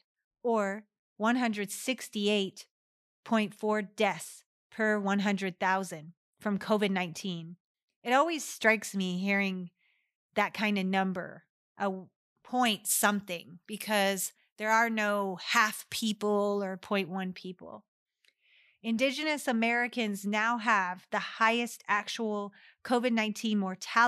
or 168.4 deaths per 100,000 from COVID 19. It always strikes me hearing that kind of number, a point something, because there are no half people or 0.1 people. Indigenous Americans now have the highest actual COVID 19 mortality